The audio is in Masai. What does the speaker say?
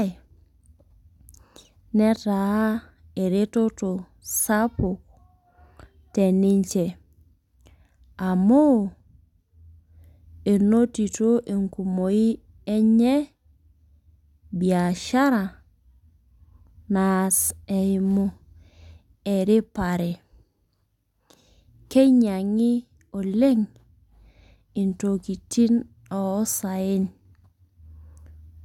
neeta eretoto sapuk tr ninche. amu menotito enkumoi enye biashara naas eimu eripare. keinyiangi. oleng intokitin oksaen.